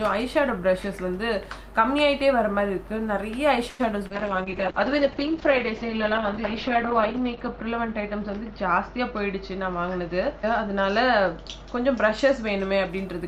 eye shadow brushes வந்து கம்மியாயிட்டே வர மாதிரி இருக்குது நிறைய ஐ ஷேடோஸ் வேறு வாங்கிட்டேன் அதுவும் இந்த பிங்க் ஃப்ரைடே சேலெலாம் வந்து eye shadow eye makeup relevant items வந்து ஜாஸ்தியாக போயிடுச்சு நான் வாங்கினது அதனால கொஞ்சம் ப்ரஷஸ் வேணுமே அப்படின்றதுக்காக